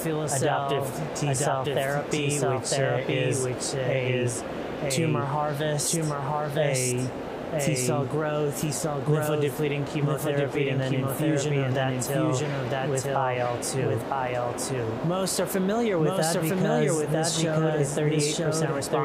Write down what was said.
lifileucel adoptive T cell therapy, which uh, is a tumor harvest, a T cell growth, lymphodepleting chemotherapy, and then infusion of that TIL with IL-2. Most are familiar with that because this showed a